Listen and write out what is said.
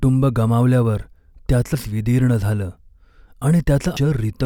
कुटुंब गमावल्यावर त्याचं काळीज विदीर्ण झालं आणि त्याचं आयुष्य रितं